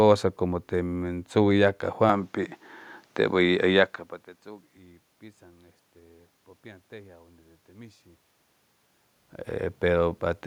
cosa como te min tzu yacajwampit tep hʉy hʉy yacajpa te tzuk y pitzaŋ este pʉj pitzaŋ tejiajwʉ net te mishi e pero pa te